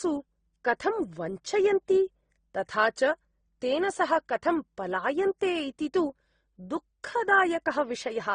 कथं वञ्चयन्ति तथा च तेन सह कथं पलायन्ते इति तु दुःखदायकः विषयः